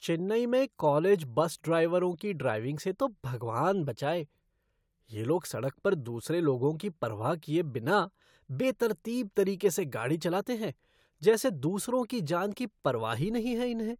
चेन्नई में college bus ड्राइवरों की ड्राइविंग से तो भगवान बचाए। ये लोग सड़क पर दूसरे लोगों की परवाह किए बिना बेतरतीब तरीके से गाड़ी चलाते हैं, जैसे दूसरों की जान की परवाह ही नहीं है इन्हें।